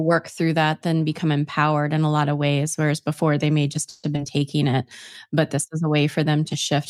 work through that, then become empowered in a lot of ways. Whereas before they may just have been taking it, but this is a way for them to shift